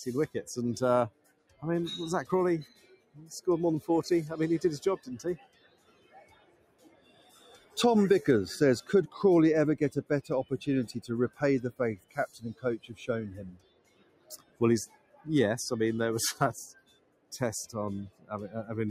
wickets, and uh, I mean, Zak Crawley He scored more than 40. I mean, he did his job, didn't he? Tom Vickers says, could Crawley ever get a better opportunity to repay the faith captain and coach have shown him? Well, he's yes. I mean, there was that test on. I mean, uh, I mean